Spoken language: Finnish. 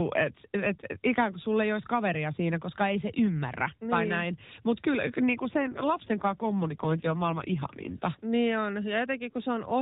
et, et, et, ikään kuin sulle ei olisi kaveria siinä, koska ei se ymmärrä niin. tai näin. Mutta kyllä niin kuin sen lapsen kanssa kommunikointi on maailman ihaninta. Niin on. Ja jotenkin kun se on